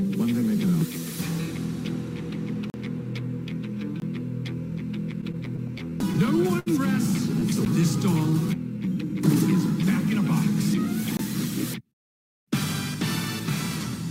One thing make it. up. No one rests until this dawn